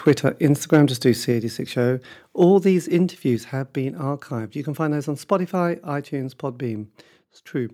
Twitter, Instagram, just do C86 Show. All these interviews have been archived. You can find those on Spotify, iTunes, Podbean. It's true.